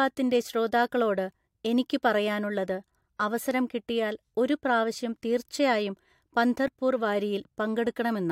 ബാത്തിന്‍റെ ശ്രോതാക്കളോട് എനിക്കു പറയാനുള്ളത് അവസരം കിട്ടിയാല്‍ ഒരു പ്രാവശ്യം തീര്‍ച്ചയായും പന്ധര്‍പൂര്‍ വാരിയില്‍ പങ്കെടുക്കണമെന്നാണ്.